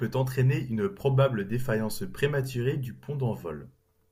peut entraîner une probable défaillance prématurée du pont d'envol.